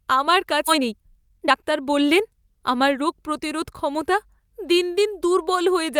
আমার কাছে সময় নেই। ডাক্তার বললেন আমার রোগ প্রতিরোধ ক্ষমতা দিন দিন দুর্বল হয়ে